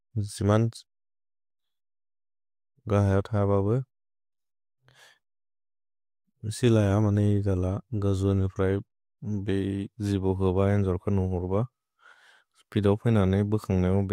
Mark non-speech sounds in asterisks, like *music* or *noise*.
*hesitation* जिमन् *hesitation* गहैऔ थब ब, *hesitation* सिल इअ मने इगल। गजुनि प्रए बी जिबो होब, एन्जोर्क नुब ओर्ब। स्पिदौ पिन ने, बिखन्ग नेउ,